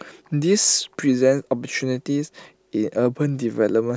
this presents opportunities in urban development